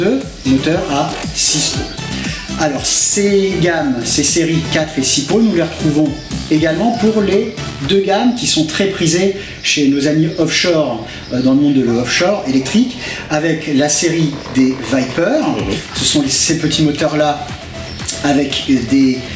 moteur à 6 pôles. Alors ces gammes, ces séries 4 et 6 pôles, nous les retrouvons également pour les deux gammes qui sont très prisées chez nos amis offshore, euh, dans le monde de l'offshore électrique, avec la série des Viper. Mhm. Ce sont ces petits moteurs-là avec des